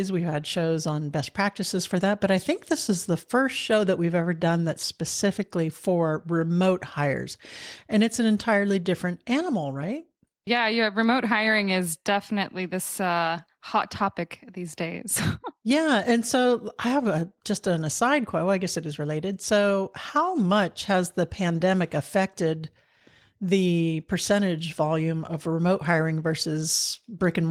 We've had shows on best practices for that, but I think this is the first show that we've ever done that's specifically for remote hires. And it's an entirely different animal, right? Yeah, yeah, remote hiring is definitely this uh, hot topic these days. yeah, and so I have a, just an aside quote. Well, I guess it is related. So, how much has the pandemic affected the percentage volume of remote hiring versus brick and